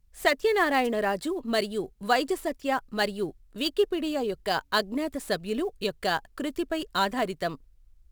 సత్యనారాయణ రాజు మరియు వైజసత్య మరియు వికీపీడియా యొక్క అజ్ఞాత సభ్యులు యొక్క కృతిపై ఆధారితం.